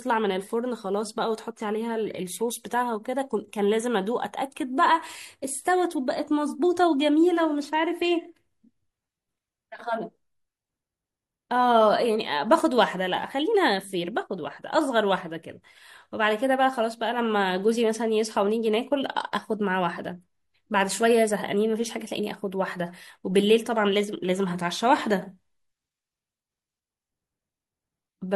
بتطلع من الفرن خلاص بقى وتحطي عليها ال- الصوص بتاعها وكده كن- كان لازم ادوق اتاكد بقى استوت وبقت مظبوطه وجميله ومش عارف ايه خلاص اه يعني باخد واحده لا خلينا فير باخد واحده اصغر واحده كده وبعد كده بقى خلاص بقى لما جوزي مثلا يصحى ونيجي ناكل اخد معاه واحده بعد شويه زهقانين مفيش حاجه تلاقيني اخد واحده وبالليل طبعا لازم لازم هتعشى واحده